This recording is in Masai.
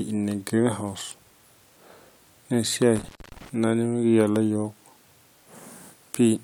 ine green house naa esiai ina nimikiyiolo yiook pi